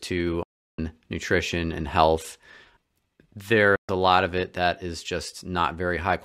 to on nutrition and health. There a lot of it that is just not very high